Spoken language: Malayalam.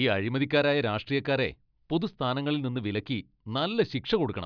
അഴിമതിക്കാരായ രാഷ്ട്രീയക്കാരെ പൊതു സ്ഥാനങ്ങളിൽ നിന്ന് വിലക്കി നല്ല ശിക്ഷ കൊടുക്കണം .